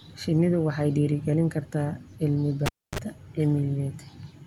Shinnidu waxay dhiirigelin kartaa cilmi-baadhis cilmiyeed.